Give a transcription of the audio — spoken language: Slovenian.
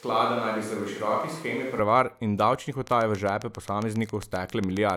sklada naj bi se v široki shemi prevar in davčnih utaj v žepe posameznikov stekle milijarde.